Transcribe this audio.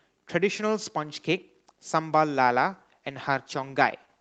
traditional sponge cake Sambal Lala and Har Cheong Gai